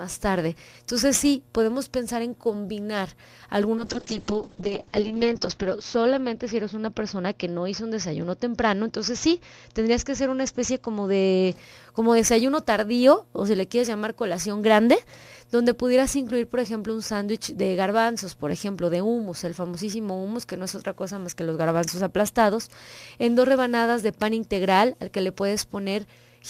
más tarde, entonces sí, podemos pensar en combinar algún otro tipo de alimentos, pero solamente si eres una persona que no hizo un desayuno temprano, entonces sí, tendrías que ser una especie como de, como desayuno tardío, o si le quieres llamar colación grande, donde pudieras incluir, por ejemplo, un sándwich de garbanzos, por ejemplo, de humus, el famosísimo humus, que no es otra cosa más que los garbanzos aplastados, en dos rebanadas de pan integral al que le puedes poner